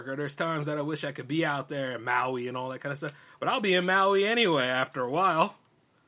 Or there's times that I wish I could be out there in Maui and all that kind of stuff. But I'll be in Maui anyway after a while,